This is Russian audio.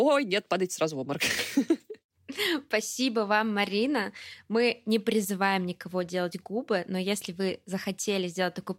ой, нет, падайте сразу в обморок. Спасибо вам, Марина. Мы не призываем никого делать губы, но если вы захотели сделать такую